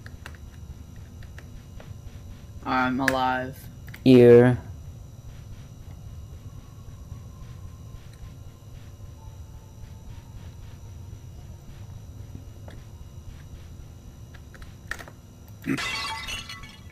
I'm alive. Ear.